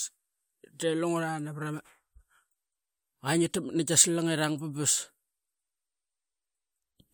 de lungra varama qua ngi tak mat nigia slangirang babas,